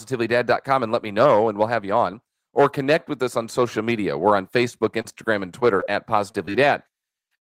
positivelydad.com and let me know, and we'll have you on. Or connect with us on social media. We're on Facebook, Instagram, and Twitter at Positively Dad.